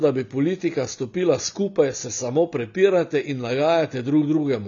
da bi politika stopila skupaj, se samo prepirate in nagajate drug drugemu.